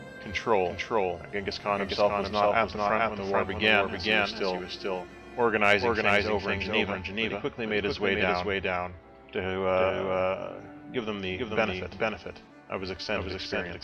control. Genghis Khan himself was not at the front when the war began, as he was still organizing things over in Geneva, but he quickly made his way down to uh, give them the benefit of his extended